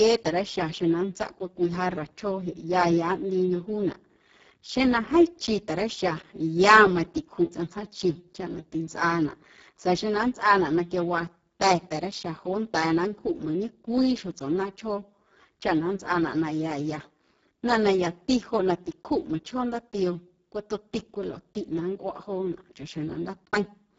ta̱reixa xeⁿ na nntsaꞌ cweꞌ cwii jarra chjoo jeꞌ ya ya ꞌndiindyuꞌ juunaꞌ xeⁿ na jeeⁿ chi ta̱reixa ya meiiⁿ ticjuꞌ tsꞌaⁿ tsjaaⁿꞌchi chaꞌ na tintsꞌaanaꞌ na xeⁿ na nntsꞌaanaꞌ na quiawaa ta̱ ta̱reixa joꞌ nnda̱a̱ na nncjuꞌ meiiⁿ ñecwii xjotsuaꞌnaaⁿchjoo chaꞌ na nntsꞌaanaꞌ na ya ya ꞌnaⁿ na yati joꞌ na ticjuꞌ meiⁿchjoo ndaatioo cweꞌ tomti cweꞌ luaꞌti na nncꞌuaꞌ joonaꞌ chaꞌxjeⁿ na ndaateiⁿ